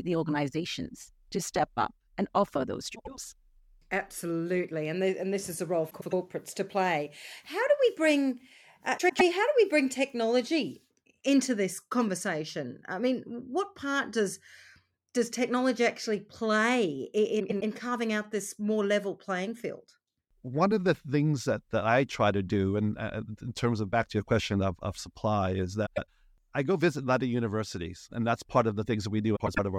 the organizations to step up and offer those jobs. Absolutely. And, the, and this is a role for corporates to play. How do we bring, uh, Tri, how do we bring technology into this conversation? I mean, what part does does technology actually play in in carving out this more level playing field? one of the things that, that I try to do, and uh, in terms of back to your question of, of supply, is that I go visit a lot of universities, and that's part of the things that we do as part of